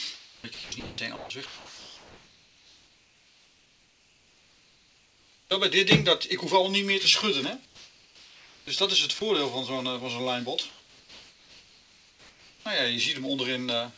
omdat je dus niet meteen alles weg hoeft te gooien. Zo bij dit ding, dat, ik hoef al niet meer te schudden. Hè? Dus dat is het voordeel van zo'n eh, van lijnbot. Nou ja, je ziet hem onderin uh,